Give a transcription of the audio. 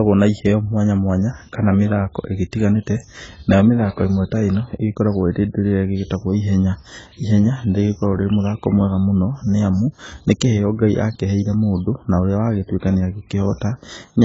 na iheo mwanya mwanya kana mĩthako igĩtiganĩte nayo mĩthako ĩmwe ta ĩno ĩgĩkoragwo ĩrĩ kĩrĩa gĩgĩtagwo ihenya. Ihenya nĩ rĩkoragwo rĩrĩ mũthako mwega mũno nĩ amu nĩ kĩheo Ngai akĩheire mundũ na ũrĩa wagĩtuĩka nĩagĩkĩhota